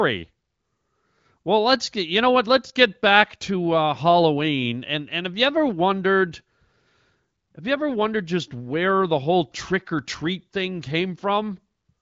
Well, let's get you know what. Let's get back to uh, Halloween. And and have you ever wondered? Have you ever wondered just where the whole trick or treat thing came from?